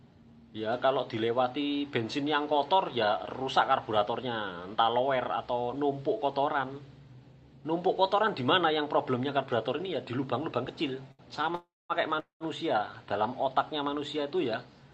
ya kalau dilewati bensin yang kotor ya rusak karburatornya entah lower atau numpuk kotoran numpuk kotoran di mana yang problemnya karburator ini ya di lubang-lubang kecil sama kayak manusia dalam otaknya manusia itu ya